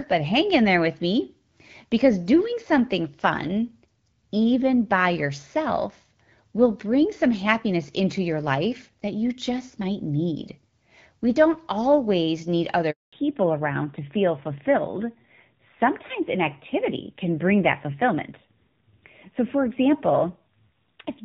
but hang in there with me because doing something fun, even by yourself, will bring some happiness into your life that you just might need. We don't always need other people around to feel fulfilled. Sometimes an activity can bring that fulfillment. So, for example,